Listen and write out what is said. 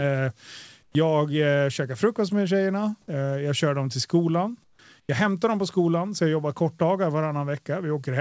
Eh, jag eh, käkar frukost med tjejerna, eh, jag kör dem till skolan, jag hämtar dem på skolan, så jag jobbar kortdagar varannan vecka. Vi åker